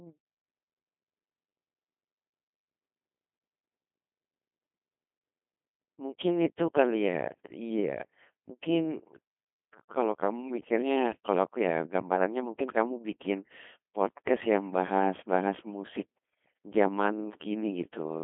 mungkin itu kali ya. Iya. Mungkin k- kalau kamu mikirnya, kalau aku ya gambarannya mungkin kamu bikin podcast yang bahas-bahas musik zaman kini gitu,